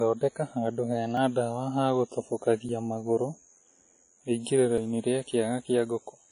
Thokenda handũ hena ndawa ha gũtobokagia magũrũ rĩingĩrĩro-inĩ rĩa kĩaga kĩa ngũkũ.